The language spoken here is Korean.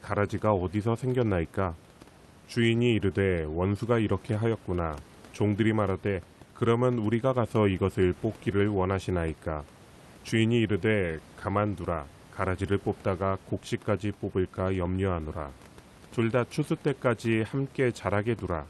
가라지가 어디서 생겼나이까 주인이 이르되 원수가 이렇게 하였구나 종들이 말하되 그러면 우리가 가서 이것을 뽑기를 원하시나이까 주인이 이르되 가만두라 가라지를 뽑다가 곡식까지 뽑을까 염려하노라. 둘 다 추수 때까지 함께 자라게 두라.